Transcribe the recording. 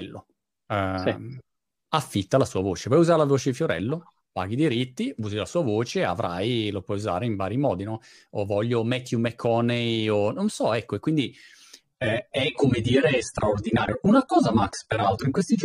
uh, sì. Ehm, affitta la sua voce, vuoi usare la voce di Fiorello? Paghi i diritti, usi la sua voce, avrai, lo puoi usare in vari modi, no? O voglio Matthew McConaughey o non so, ecco, e quindi eh, è come dire straordinario. Una cosa, Max, peraltro, in questi